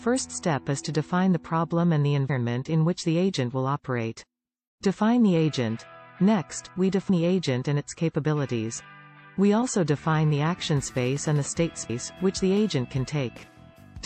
first step is to define the problem and the environment in which the agent will operate. Define the agent. Next, we define the agent and its capabilities. We also define the action space and the state space, which the agent can take.